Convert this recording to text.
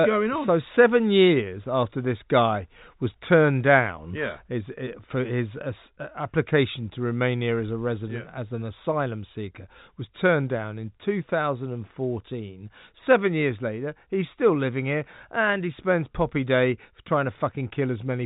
uh, going on? So seven years after this guy was turned down, yeah. is uh, for his uh, application to remain here as a resident yeah. as an asylum seeker was turned down in 2014. Seven years later, he's still living here, and he spends Poppy Day trying to fucking kill as many